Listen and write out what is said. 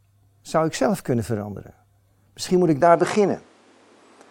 zou ik zelf kunnen veranderen? Misschien moet ik daar beginnen.